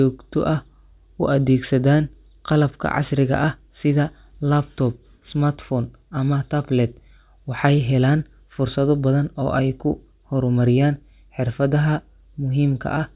joogto ah u adeegsadaan qalabka casriga ah sida laptop, smartphone, ama tablet, waxay helaan fursado badan oo ay ku horumariyaan xirfadaha muhiimka ah